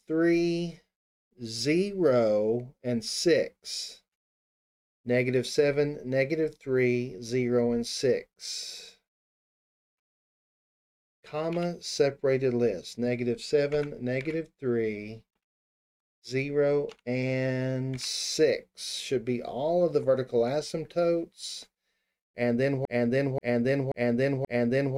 3, 0 and 6. Negative 7, negative 3, 0 and 6. Comma separated list. Negative 7, negative 3, 0 and 6. Should be all of the vertical asymptotes. And then what